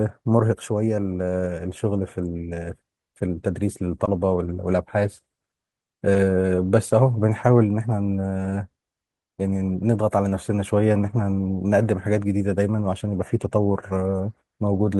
مرهق شوية ال- آه، الشغل في ال- في التدريس للطلبة وال- والابحاث آه، بس اهو بنحاول ان احنا ن- يعني نضغط على نفسنا شوية ان احنا نقدم حاجات جديدة دايما وعشان يبقى في تطور آه، موجود